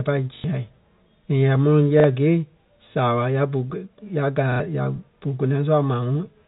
pâi zia. And ya mɔlɔŋ zia gîe saaɓa ya bu ke- ya káa ya bu gonâ su a maa ŋuŋ